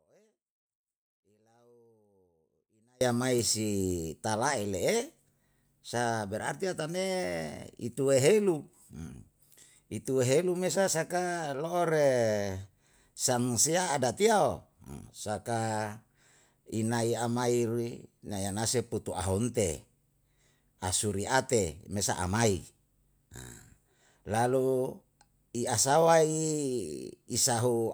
inaya mai si tala'e le'e san berarti atane ituwehelu, ituwehelu me sasaka lo'ore samusiya adatiyao, saka inai amairu nayanase putuahonte, asuate me sa'a mai, lalu i asawai isahu